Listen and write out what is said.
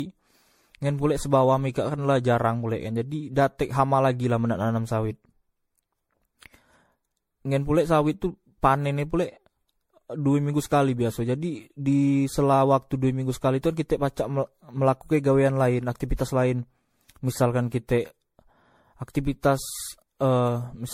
ngen pulek sebawa mekak kan la jarang pulek kan jadi dak tek hama lagi la men nak nanam sawet ngen pulek sawet tu panen e pulek due minggu sekali biasoe jadi di sela waktu due minggu sekali tu kitek macak e melakuke gawean laen aktipitas laen misalkan kitek aktipitas e